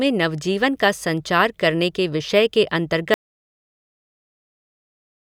में नवजीवन का संचार करने के विषय के अंतर्गत किया